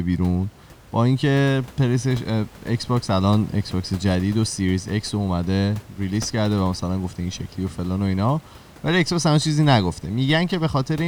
بیرون با اینکه پلیس ایکس باکس الان ایکس باکس جدید و سیریز ایکس اومده ریلیس کرده و مثلا گفته این شکلی و فلان و اینا ولی ایکس باکس چیزی نگفته میگن که به خاطر